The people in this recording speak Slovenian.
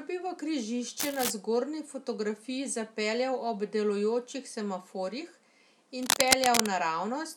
bi v križišče na zgornji fotografiji zapeljal ob delujočih semaforjih in peljal naravnost,